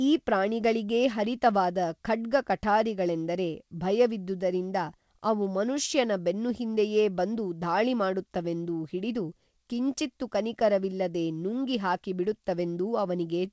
ಈ ಪ್ರಾಣಿಗಳಿಗೇ ಹರಿತವಾದ ಖಡ್ಗಕಠಾರಿಗಳೆಂದರೆ ಭಯವಿದ್ದುದರಿಂದ ಅವು ಮನುಷ್ಯನ ಬೆನ್ನು ಹಿಂದೆಯೇ ಬಂದು ಧಾಳಿ ಮಾಡುತ್ತವೆಂದೂ ಹಿಡಿದು ಕಿಂಚಿತ್ತೂ ಕನಿಕರವಿಲ್ಲದೆ ನುಂಗಿ ಹಾಕಿ ಬಿಡುತ್ತವೆಂದೂ ಅವನಿಗೇ